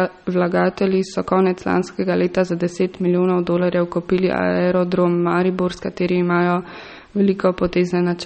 vlagatelji so konec lanskega leta za deset milijonov dolarjev kupili Aerodrom Maribor, s katerim imajo velikopotezne